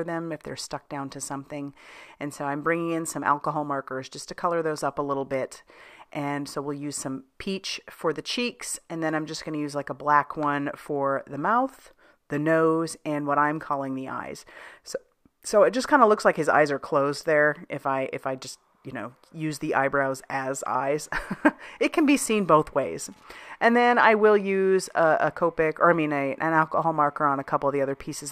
them if they're stuck down to something. And so I'm bringing in some alcohol markers just to color those up a little bit. And so we'll use some peach for the cheeks, and then I'm just going to use like a black one for the mouth the nose, and what I'm calling the eyes. So, so it just kind of looks like his eyes are closed there. If I if I just you know use the eyebrows as eyes, it can be seen both ways. And then I will use a, a Copic or I mean a, an alcohol marker on a couple of the other pieces